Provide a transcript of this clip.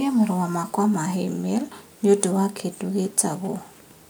marũa makwa ma i-mīrū nĩ ũndũ wa kĩndũ gĩtagwo